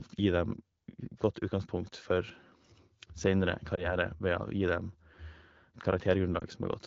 v gi dem godt utgangspunkt for seinere karriere ved å gi dem karaktergrunnlag som er godt.